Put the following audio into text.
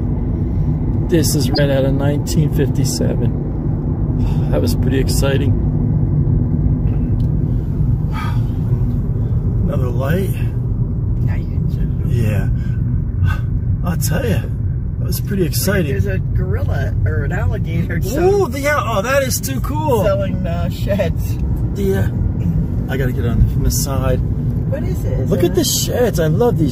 This is right out of 1957. That was pretty exciting. Another light. Yeah. I tell you, that was pretty exciting. There's a gorilla or an alligator. Ooh, yeah. Oh, that is too cool. Selling uh, sheds. Yeah. Uh, I got to get on from the side. What is it? Look at the sheds. I love these